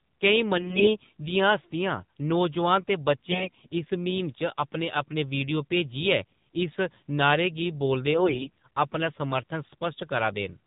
केईं मन्नी दियां हस्तियां, नौजोआन ते बच्चे इस म्हीम च अपने अपने वीडियो भेजियै इस नाह्‌रे गी बोलदे होई अपना समर्थन स्पश्ट करा दे न।